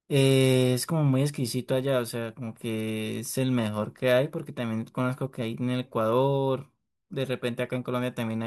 Eh, es como muy exquisito allá, o sea, como que es el mejor que hay, porque también conozco que hay en el Ecuador, de repente acá en Colombia también